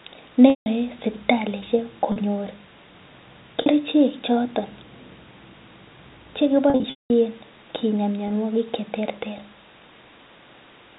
neoe sipitalishek konyor kerchek choton cheki poishen kinya mionwokik che terter